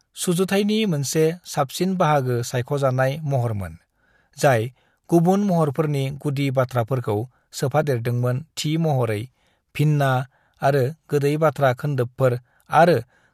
सुजुथायनि मोनसे साबसिन बाहागो सायख'जानाय महरमोन, जाय गुबुन महरफोरनि गुदि बाथ्राफोरखौ सोफादेरदोंमोन थि महरै भिन्ना, आरो गोदै बाथ्रा खोन्दोबफोर आरो